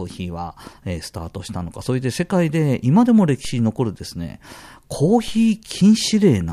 ーヒーは、えー、スタートしたのかそれで世界で今でも歴史に残るですねコーヒー禁止令な